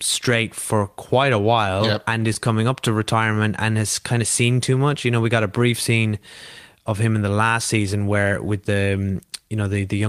straight for quite a while yep. and is coming up to retirement and has kind of seen too much. You know, we got a brief scene of him in the last season where with the um, you know the the young